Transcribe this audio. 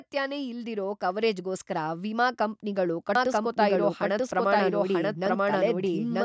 ಅಗತ್ಯನೇ ಇಲ್ದಿರೋ ಕವರೇಜ್‌ಗೋಸ್ಕರ ವಿಮಾ ಕಂಪ್ನಿಗಳು ಕಟ್ಟುಸ್ಕೊತಾ ಇರೋ ಹಣದ್‌ ಪ್ರಮಾಣ ನೋಡಿ ನಂಗ್‌ ತಲೆ ಧಿಮ್‌